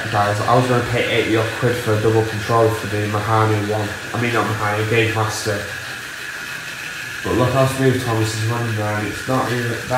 guys, I was going to pay 80 quid for a double control for the Mehano one. I mean, not Mehano, Gauge Master. But look how smooth Thomas is running around. it's not even,